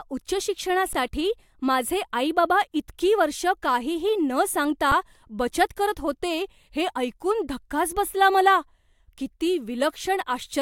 उच्च शिक्षणासाठी माझे आई बाबा इतकी वर्ष काहीही न सांगता बचत करत होते हे ऐकून धक्काच बसला मला. किती विलक्षण आश्चर्याचं